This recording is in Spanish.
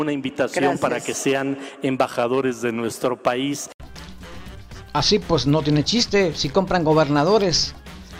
una invitación para que sean embajadores de nuestro país. Así pues no tiene chiste si compran gobernadores.